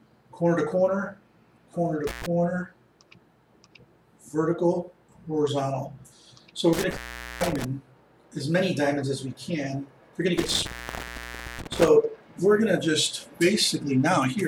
Corner to corner, corner to corner, vertical, horizontal. So we're diamond, as many diamonds as we can. They're going to So we're going to just basically now here,